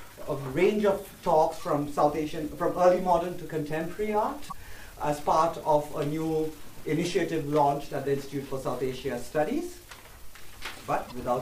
a range of talks from South Asian, from early modern to contemporary art as part of a new initiative launched at the Institute for South Asia Studies. But without